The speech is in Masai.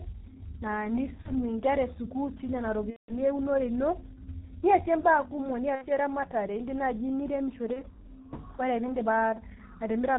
naninye isumie inkera esukuul tenena ropiyiani ebiiashara ino, niasie mbaa kumok indiim naii niremishore wore pindip atimire